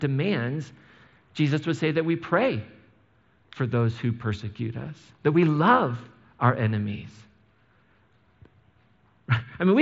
demands, Jesus would say, that we pray for those who persecute us, that we love our enemies, I mean, we